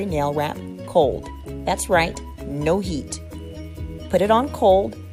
nail wrap cold. That's right, no heat. Put it on cold,